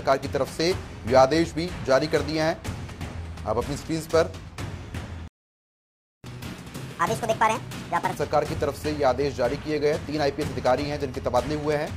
सरकार की तरफ से यह आदेश भी जारी कर दिए हैं आप अपनी स्क्रीन पर आदेश को देख पा रहे हैं जहां भारत सरकार की तरफ से ये आदेश जारी किए गए हैं तीन आईपीएस अधिकारी हैं जिनके तबादले हुए